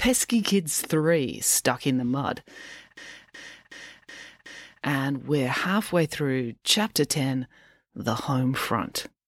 Peski Kids 3 Stuck in the Mud, and we're halfway through Chapter 10 The Home Front.